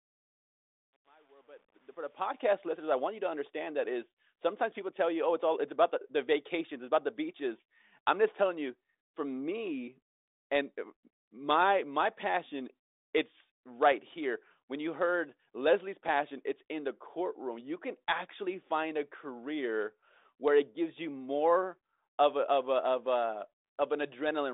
courtroom in my world. But for the podcast listeners, I want you to understand that is sometimes people tell you, oh, it's all it's about the, the vacations, it's about the beaches. I'm just telling you, for me and uh, my my passion it's right here when you heard leslie's passion it's in the courtroom you can actually find a career where it gives you more of a of a of a of an adrenaline